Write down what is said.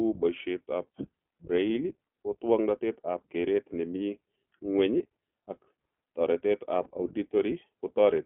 boisiet ab braille, otwognatet ab keret nemii ng'weny, ak toretet ab auditory kotoreti